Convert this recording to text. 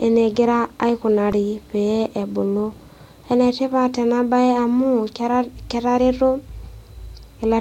eneigira aikunaari pee ebulu. Enetipat ena bae amu ketareto